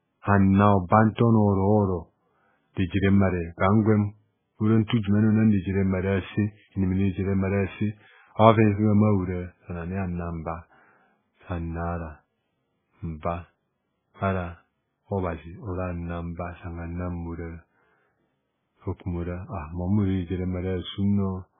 bhoro san ani hanang mba sa nara mba nta obhazi oro hanang mba sa oku mo ora aa mum ani ora reje remare aasum bhasi ora bho